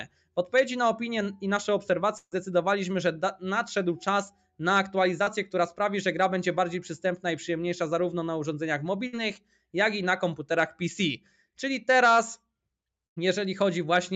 W odpowiedzi na opinie i nasze obserwacje zdecydowaliśmy, że nadszedł czas na aktualizację, która sprawi, że gra będzie bardziej przystępna i przyjemniejsza zarówno na urządzeniach mobilnych, jak i na komputerach PC. Czyli teraz jeżeli chodzi właśnie